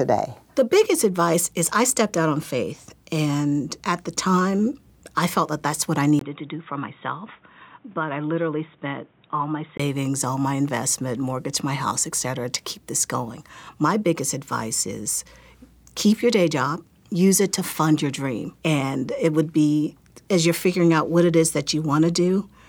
today? The biggest advice is I stepped out on faith, and at the time, I felt that that's what I needed to do for myself. But I literally spent all my savings, all my investment, mortgage my house, et cetera, to keep this going. My biggest advice is keep your day job, use it to fund your dream. And it would be as you're figuring out what it is that you want to do,